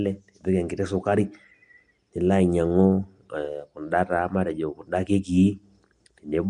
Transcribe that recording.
nipik enketi sukari, nilo ainyiang'u kunda taa matejo kunda kekii tenebo